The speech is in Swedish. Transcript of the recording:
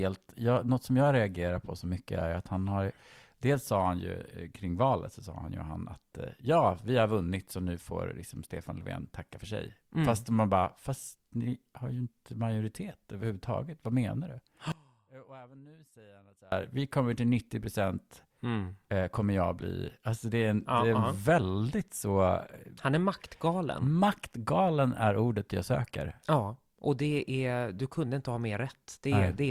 helt... Jag, något som jag reagerar på så mycket är att han har... Dels sa han ju eh, kring valet så sa han ju han att eh, ja, vi har vunnit så nu får liksom Stefan Löfven tacka för sig. Mm. Fast man bara, fast ni har ju inte majoritet överhuvudtaget. Vad menar du? här, vi kommer till 90 procent mm. eh, kommer jag bli. Alltså det är en, uh-huh. det är en väldigt så... Han är maktgalen. Maktgalen är ordet jag söker. Ja, och det är, du kunde inte ha mer rätt. Det är, det